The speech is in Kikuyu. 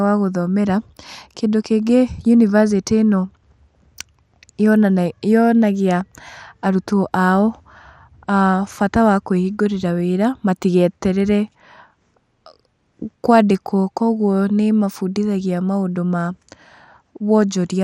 gwa gũthomera, kĩndũ kĩngĩ yunĩvasĩtĩ ĩno yonagia arutwo ao a bata wa kwĩhingũrĩra wĩra matigeterere kwandĩkwo, kwoguo nĩ ĩmabundithagia maũndũ ma wonjoria